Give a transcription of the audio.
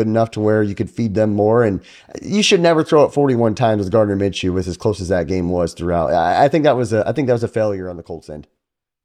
good enough to where you could feed them more. And you should never throw it 41 times with Gardner Minshew with as close as that game was throughout. I, I, think that was a I think that was a failure on the Colts end.